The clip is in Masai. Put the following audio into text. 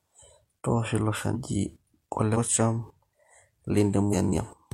toosho ilo shani oji (Colletotrichum lindemuthianum)